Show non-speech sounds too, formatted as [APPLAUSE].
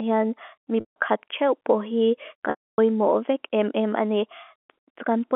hian mìpa kátxéupó hii kan poimóvek em em ane. [HESITATION] Kan